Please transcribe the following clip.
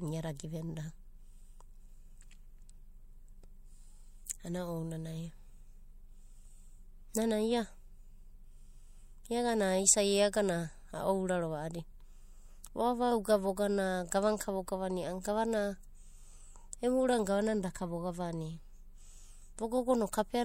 a'ana iada gevenda va. A'ana ounanai nana iagana isa'i iagana aourarova a'adina voavauga vogana gavanka a'ana gavana emu urana gavanana daka vogavania. Vogogo no kapea